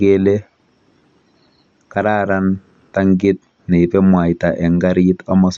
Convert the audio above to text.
kele kararan tankit neibe mwaita eng karit